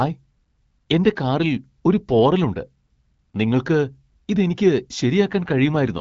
Hi! എന്റെ കാറിൽ ഒരു പോറൽ ഉണ്ട്, നിങ്ങൾക്ക് ഇത് എനിക്ക് ശരിയാക്കാൻ കഴിയുമായിരുന്നോ.